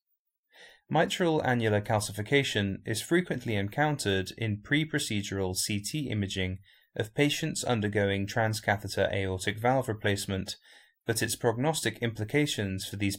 Mitral annular calcification is frequently encountered in pre procedural CT imaging of patients undergoing transcatheter aortic valve replacement, but its prognostic implications for these